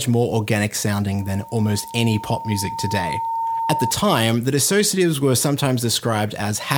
more organic sounding than almost any pop music today. At the time, the Dissociatives were sometimes described as